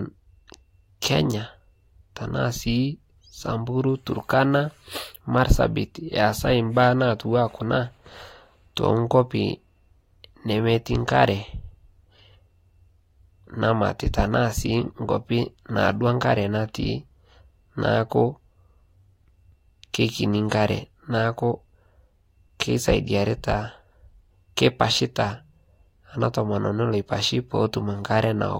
Kenya tanaa sii samburu turkana marsabit eesai mbaa natuwaa kunaa tooh nkopii nemetii nkaree namati tanaa sii nkopii naadua nkaree natii naaku keikinii nkaree naaku keisaidiaritaa keipashitaa ana tomononii loipashi pootum nkaree nawok